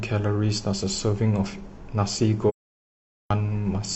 Calories Does A Serving of Nasi Goreng Ikan